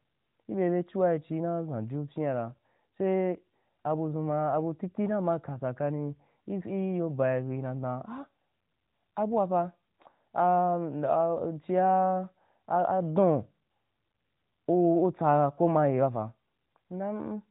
kibe bechua mbau chi jupyian ibe bechua ichi na ʒan ju pyian ra se a budʒun ma pou tifi na ma ka tsakani i-i yobai kui na dam ah abua amaa, pa chia a a don u u tsa komyaye ba pa mda m m